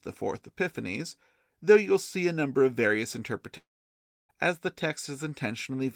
IV Epiphanes, though you'll see a number of various interpretations as the text is intentionally